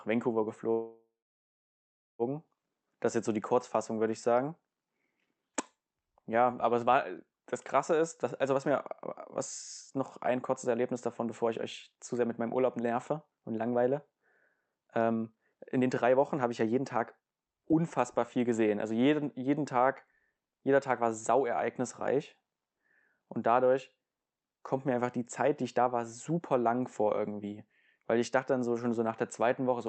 Vancouver geflogen. Das ist jetzt so die Kurzfassung, würde ich sagen. Ja, aber es war das Krasse ist, dass, also was mir, was noch ein kurzes Erlebnis davon, bevor ich euch zu sehr mit meinem Urlaub nerve und langweile. Ähm, in den drei Wochen habe ich ja jeden Tag unfassbar viel gesehen. Also jeden, jeden Tag, jeder Tag war sau ereignisreich. Und dadurch kommt mir einfach die Zeit, die ich da war, super lang vor irgendwie. Weil ich dachte dann so schon so nach der zweiten Woche so,